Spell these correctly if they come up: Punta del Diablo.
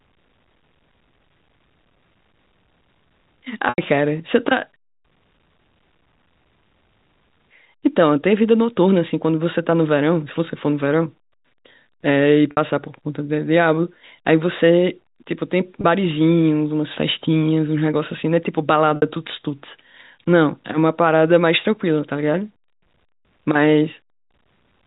Ai, cara, você tá. Então, tem vida noturna, assim, quando você tá no verão, se você for no verão, é, e passar por Ponta do diabo aí você, tipo, tem barizinhos, umas festinhas, uns negócios assim, né tipo balada tuts-tuts. Não, é uma parada mais tranquila, tá ligado? Mas,